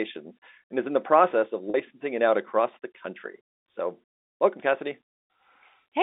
locations and is in the process of licensing it out across the country. So, welcome, Cassidy.